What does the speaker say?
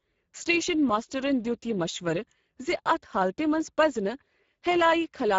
station ماشٹَرن دیُت یہِ مشوَرٕ زِ اتھ حالتہِ منٛز پَزِ نہٕ ہیلایہ خلاس